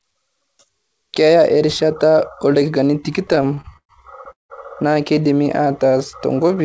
Keya erishata ooldakikani tikitam naa keidimi aataas tenkopisi